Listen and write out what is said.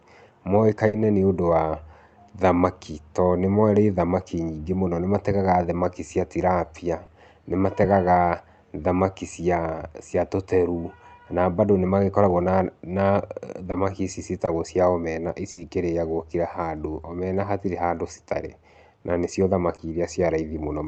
moĩkaine nĩ ũndũ wa thamaki to nĩ marĩ thamaki nyingĩ mũno. Nĩ mategaga thamaki cia tilapia, nĩ mategaga thamaki cia cia tũteru, na bado nĩ magĩkoragwo na na thamaki ici ciĩtagwo cia omena, ici ikĩrĩagwo kĩra handũ. Omena hatirĩ handũ citarĩ na nĩ cio thamaki iria cia raithi